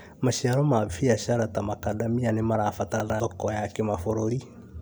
Maciaro ma biacara ta makadamia nĩmarabatara thoko ya kĩmabũrũri